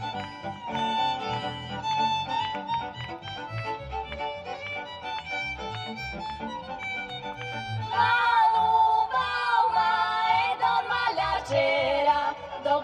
do